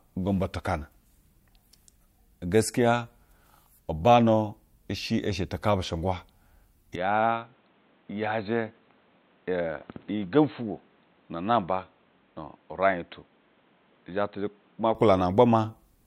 gombo tet kaana. Ugeskiya ubana i she eshe tɛkapeshengwa. Yaa yajɛ iyi gembi fwugwo na namba nuuraij tu izhe tu ma nkwulana ma gba maa,